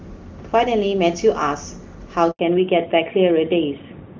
finally Matthew asks how can we get back clearer days